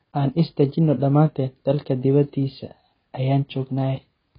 Aan isdajino dhamanteen dalka diwadisaa ayan jognhye .